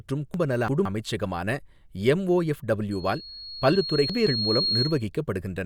மற்றும் குடும்ப நல அமைச்சகமான எம்ஓ எஃப் டபுள்யூ வால் பல்வேறு துறைகள் மூலம் நிர்வகிக்கப்படுகின்றன.